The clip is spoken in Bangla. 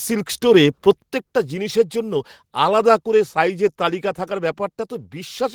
সিল্ক স্টোরে প্রত্যেকটা জিনিসের জন্য আলাদা করে সাইজের তালিকা থাকার ব্যাপারটা তো বিশ্বাসই